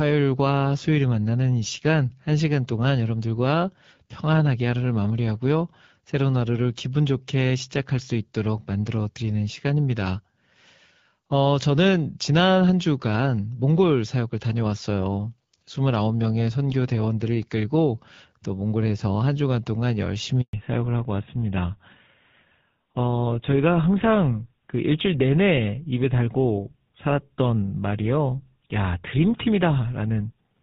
화요일과 수요일이 만나는 이 시간, 한 시간 동안 여러분들과 평안하게 하루를 마무리하고요. 새로운 하루를 기분 좋게 시작할 수 있도록 만들어 드리는 시간입니다. 어, 저는 지난 한 주간 몽골 사역을 다녀왔어요. 29명의 선교 대원들을 이끌고 또 몽골에서 한 주간 동안 열심히 사역을 하고 왔습니다. 어, 저희가 항상 그 일주일 내내 입에 달고 살았던 말이요. 야, 드림팀이다. 라는